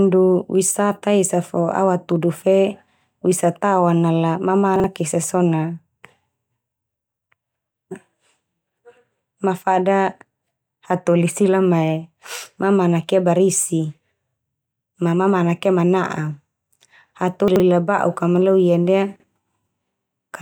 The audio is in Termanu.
pemandu wisata esa fo au atudu fe wisatawan ala mamanak esa so na, mafada hatoli sila mae mamanak ia barisi. Ma mamanak ia mana'a. Hatoli la ba'uk ka mai lo ia ndia